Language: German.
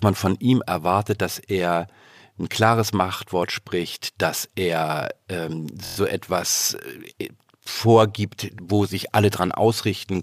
man von ihm erwartet, dass er ein klares Machtwort spricht, dass er ähm, so etwas äh, vorgibt, wo sich alle dran ausrichten